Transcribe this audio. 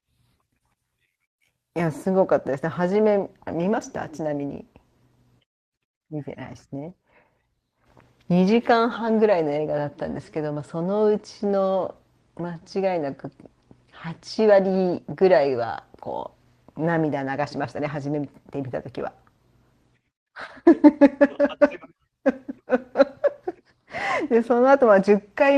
いや、すごかったですね。初め見ましたちなみに見てないですね。2時間半ぐらいの映画だったんですけど、まあ、そのうちの間違いなく8割ぐらいはこう涙流しましたね初めて見た時は。でその後は10回目で